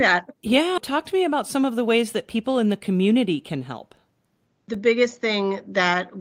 at yeah talk to me about some of the ways that people in the community can help the biggest thing that